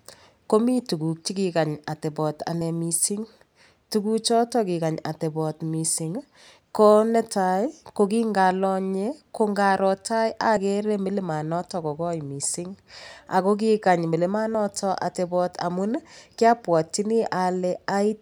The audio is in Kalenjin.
komi tukuk chekikany ateboot ane mising' tukuchoto kikany ateboot mising' ko netai kokingalonye kongaro tai agree milimanoto kokoii mising' ako kokany milimanoto ateboot amun kiabwotyini ale aite